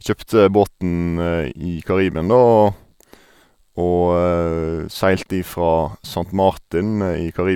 Kjøpte båten i Karibien, da, og og seilte ifra Sankt Martin i